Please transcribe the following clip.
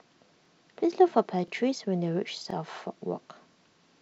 please look for Patrice when you reach Suffolk Walk